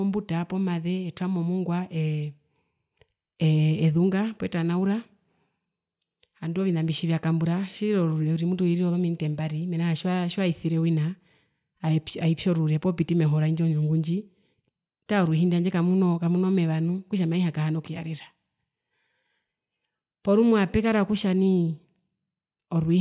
mbuta poo etwamo etwamo mongwa ee ovina mbi tjivyakambura ezunga ee ee tjeri orure uriri mutu irira ozominute mbari mena rokutja tjiwaa tjiwaizire wina aipi aipyi orure poo opiti meho raindji onyungu ndji taa orwiihi ndwi hanjde kamuno meva nuu! Okutja maihakahana okuyarera porumwe apekara kutjanai orwiihi